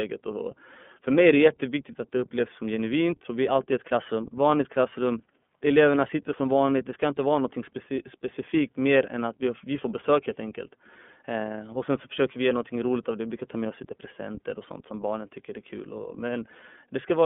upplägget. Och För mig är det jätteviktigt att det upplevs som genuint. Så vi är alltid i ett klassrum, vanligt klassrum. Eleverna sitter som vanligt. Det ska inte vara något specifikt mer än att vi, får besök helt enkelt. Eh, och sen så försöker vi göra någonting roligt av det. Vi brukar ta med oss lite presenter och sånt som barnen tycker är kul. men det ska, vara,